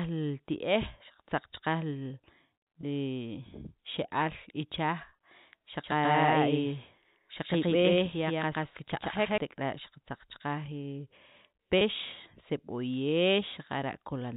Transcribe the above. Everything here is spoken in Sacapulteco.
li ti'ej xaqatzaq cha qaj li xe'al ichaj xaqara' e xaqiyb'ej ya qas kichaq'jek xaqatzaq cha qajvhe pex, seb'oyex xaqara'